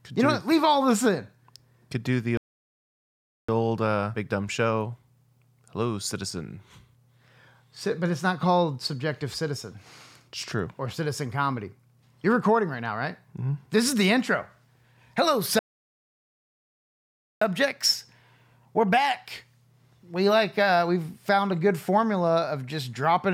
Could you do, know what? Leave all this in. Could do the old uh, big dumb show. Hello, citizen. but it's not called Subjective Citizen It's true. or Citizen Comedy. You're recording right now, right? Mm-hmm. This is the intro. Hello, subjects. We're back. We like uh, we've found a good formula of just dropping